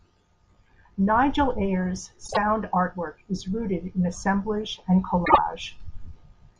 Nigel Ayers' sound art work is rooted in assemblage and collage.